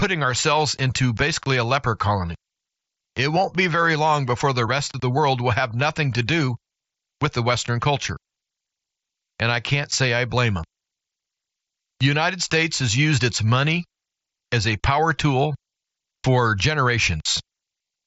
putting ourselves into basically a leper colony. It won't be very long before the rest of the world will have nothing to do with the Western culture. And I can't say I blame them. The United States has used its money as a power tool for generations.